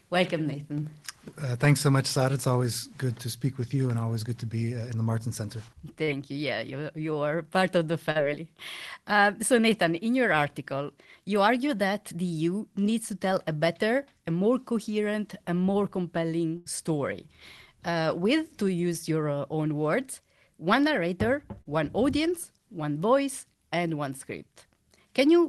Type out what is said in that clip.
Welcome, Nathan. Uh, thanks so much, Sad. It's always good to speak with you and always good to be uh, in the Martens Centre. Thank you. Yeah, you, you are part of the family. Uh, so, Nathan, in your article, you argue that the EU needs to tell a better, a more coherent, a more compelling story. Uh, with, to use your uh, own words, one narrator, one audience, one voice, and one script. Can you